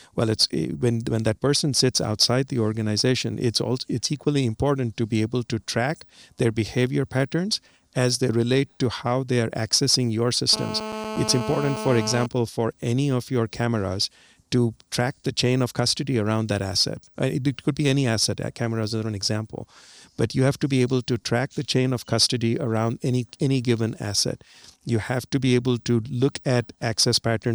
Well, it's eh, when when that person sits outside the organization, it's also it's equally important to be able to track their behavior patterns as they relate to how they are accessing your systems. It's important, for example, for any of your cameras to track the chain of custody around that asset. It could be any asset. Cameras are an example but you have to be able to track the chain of custody around any any given asset. You have to be able to look at access patterns